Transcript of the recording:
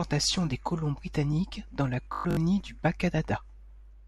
l’implantation des colons britanniques dans la colonie du Bas-Canada.